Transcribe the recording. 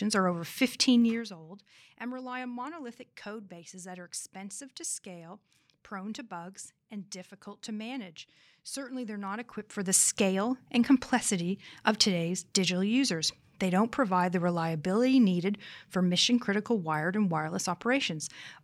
are over 15 years old and rely on monolithic code bases that are expensive to scale, prone to bugs, and difficult to manage. Certainly, they're not equipped for the scale and complexity of today's digital users. They don't provide the reliability needed for mission critical wired and wireless operations.